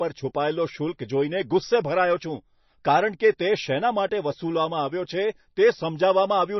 પર છુપાયેલો શુલ્ક જોઈને ગુસ્સે ભરાયો છું, કારણ કે તેમાં તે શેના માટે વસૂલવામાં આવ્યો છે તે સમજાવવામાં આવ્યું